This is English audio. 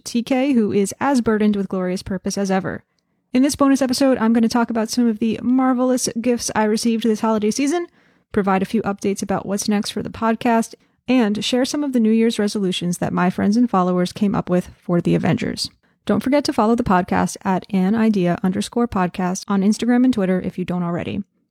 TK, who is as burdened with glorious purpose as ever. In this bonus episode, I'm going to talk about some of the marvelous gifts I received this holiday season, provide a few updates about what's next for the podcast, and share some of the New Year's resolutions that my friends and followers came up with for the Avengers. Don't forget to follow the podcast at an idea underscore podcast on Instagram and Twitter if you don't already.